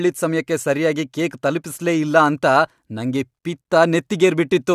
ಹೇಳಿದ್ ಸಮಯಕ್ ಸರ್ಯಾಗಿ ಕೇಕ್ ತಲ್ಪಿಸ್ಲೇ ಇಲ್ಲ ಅಂತ ನಂಗೆ ಪಿತ್ತ ನೆತ್ತಿಗೇರ್ಬಿಟಿತ್ತು.